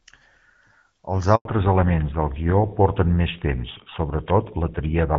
Els altres elements del guió porten més temps, sobretot la tria de